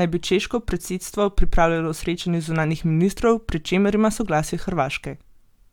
naj bi češko predsedstvo pripravljalo srečanje zunanjih ministrov, pri čemer ima soglasje Hrvaške.